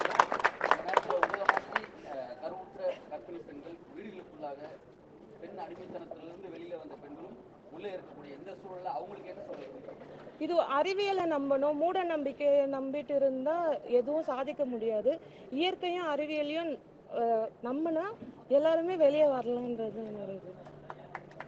அடிமைத்தனத்திலிருந்து வெளியில வந்த பெண்களும் உள்ளே இருக்கக்கூடிய எந்த அவங்களுக்கு என்ன இது அறிவியலை நம்பணும் மூட நம்பிக்கையை நம்பிட்டு இருந்தா எதுவும் சாதிக்க முடியாது இயற்கையும் அறிவியலையும் நம்பினா எல்லாருமே வெளியே வரலான்றது என்னோட